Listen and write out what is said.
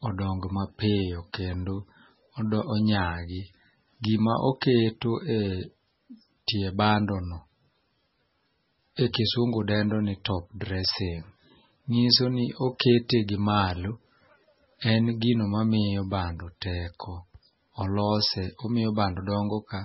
odong mapiyo kendo onyagi .Gima oketo e tie bado no e kisungu dendo ni top dressing ng'iso ni okete gi malo en gino mamiyo bando teko olose omiyo bando dongo ka